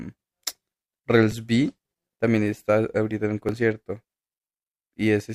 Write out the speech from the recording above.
Rels B también está ahorita en un concierto y ese